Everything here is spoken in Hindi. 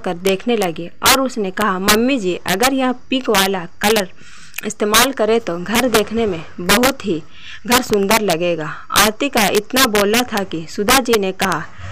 जाकर देखने लगी और उसने कहा मम्मी जी अगर यह पिक वाला कलर इस्तेमाल करें तो घर देखने में बहुत ही घर सुंदर लगेगा आरती का इतना बोलना था कि सुधा जी ने कहा